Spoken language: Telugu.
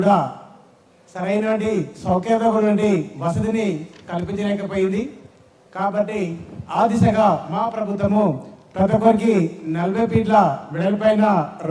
కూడా సరైనటువంటి సౌకర్యత వసతిని కల్పించలేకపోయింది కాబట్టి ఆ దిశగా మా ప్రభుత్వము ప్రతి ఒక్కరికి నలభై ఫీట్ల వెడల్పైన